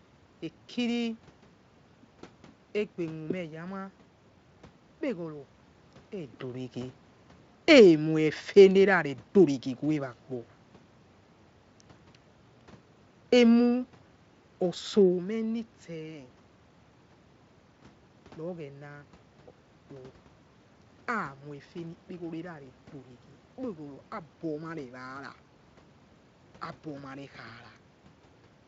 Ekiri egbemameyama ikpgoroedo reghe emofe neraredoreghe weh wagbo emuosome nitse ro oghena oh amofe nipegoro rare doreghe ipeghoro abomarewara abo marekh ana